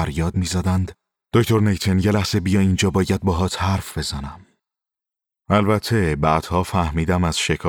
فریاد می زدند دکتر نیتن یه لحظه بیا اینجا باید باهات حرف بزنم. البته بعدها فهمیدم از شکاف